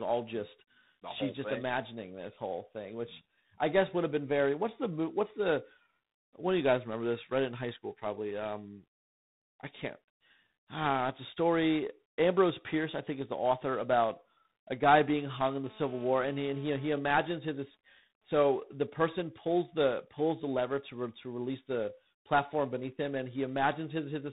all just she's just thing. imagining this whole thing, which mm. I guess would have been very. What's the what's the one of you guys remember this? Read it in high school, probably. Um, I can't. Ah, it's a story. Ambrose Bierce, I think, is the author about a guy being hung in the Civil War, and he and he, he imagines his so the person pulls the pulls the lever to re- to release the platform beneath him, and he imagines his his